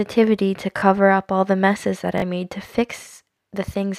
positivity to cover up all the messes that I made to fix the things